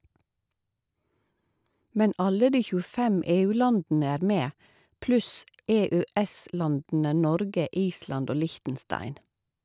Men alle de 25 EU-landene er med, pluss EØS-landene Norge, Island og Liechtenstein.